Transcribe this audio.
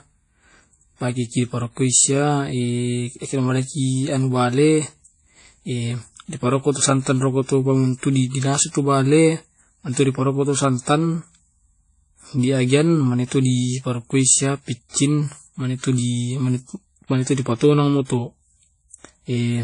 pakeki borokoisya anu bale. Ekinamulaiki anu wale e di parako santan roko entu dikasiki ri bale entu ri paropoki santan diagen manintu rakuisyan piccin. Manintu manintu di patonang mato e